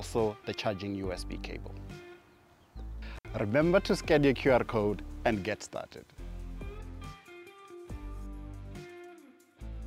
also the charging USB cable. Remember to scan your QR code and get started.